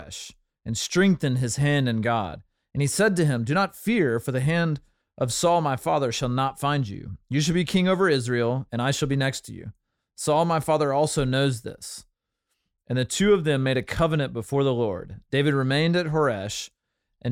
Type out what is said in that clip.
Horesh and strengthened his hand in God. And he said to him, Do not fear, for the hand of Saul my father shall not find you. You shall be king over Israel, and I shall be next to you. Saul my father also knows this. And the two of them made a covenant before the Lord. David remained at Horesh, and